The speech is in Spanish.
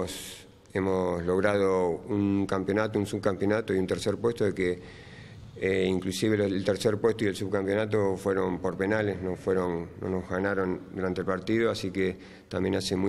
hemos, hemos logrado un campeonato, un subcampeonato y un tercer puesto de que eh, inclusive el tercer puesto y el subcampeonato fueron por penales, no, fueron, no nos ganaron durante el partido, así que también hace muy